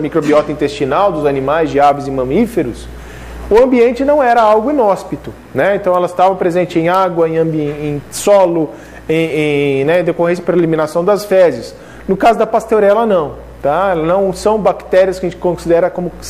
microbiota intestinal dos animais, de aves e mamíferos, o ambiente não era algo inóspito. Né? Então elas estavam presentes em água, em, em solo, em, em né, decorrência para eliminação das fezes. No caso da pastorela, não. Tá? Não são bactérias que a gente considera como